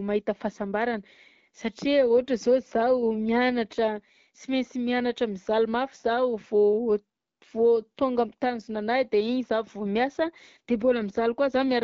mahita fahasambarana satria ohatra zao zaho mianatra sy mainsy mianatra mizaly mafy zaho vao vao tonga am'tanjonanahy de iny za vao miasa. De mbôla mizaly koa za miaragna